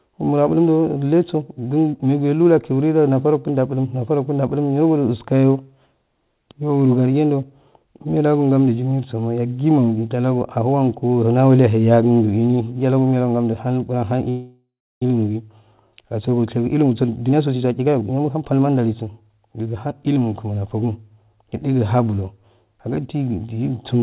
Muja cebulumju ileso gmugaiete lekke wure ja nafareku je bulum nafareku je bulum nuro niro iskoyo ipuro ajegenjo umelega gam ju ginir soma uggima mulchlag auuwako na laye yao- yggutu we chalggo umelaga gamn ju han laquran una illimugi asoro ilimusujo juniyaso shuso ashigoyo muhan talma juliso mahan ilimu gmani afokn kinye muhan